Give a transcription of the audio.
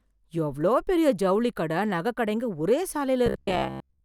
எவ்ளோ பெரிய ஜவுளிக்கட, நகைக் கடைங்க ஒரே சாலையில இருக்கே..